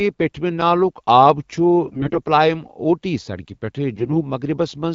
پٮ۪ٹھ مہِ نالُک آب چھُ میٹوپلائم اوٹی سڑکہِ پٮ۪ٹھ جنوب مغرِبَس منٛز